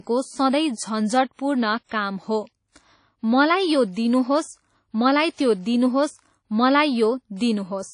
सधैँ झन्झटपूर्ण काम हो, मलाई यो दिनुहोस्, मलाई त्यो दिनुहोस्, मलाई यो दिनुहोस्!